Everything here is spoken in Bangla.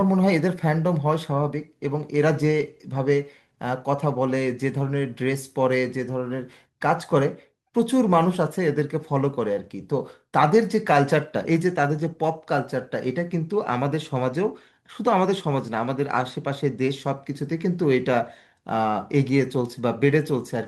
মনে হয় এদের ফ্যান্ডম হয় স্বাভাবিক এবং এরা যেভাবে আহ, কথা বলে যে ধরনের ড্রেস পরে যে ধরনের কাজ করে প্রচুর মানুষ আছে এদেরকে ফলো করে আর কি তো তাদের যে কালচারটা এই যে তাদের যে পপ কালচারটা এটা কিন্তু আমাদের সমাজেও শুধু আমাদের সমাজ না আমাদের আশেপাশে দেশ সব কিছুতে কিন্তু এটা আহ, এগিয়ে চলছে বা বেড়ে চলছে আর